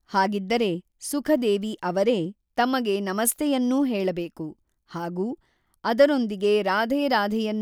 ಹಾಗಿದ್ದರೆ ಸುಖದೇವಿ ಅವರೇ, ತಮಗೆ ನಮಸ್ತೆಯನ್ನೂ ಹೇಳಬೇಕು, ಹಾಗೂ ಅದರೊಂದಿಗೆ ರಾಧೇ ರಾಧೇಯನ್ನೂ